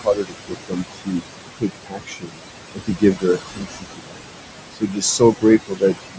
harder to get them to take action or to give their attention to that. So, just so grateful that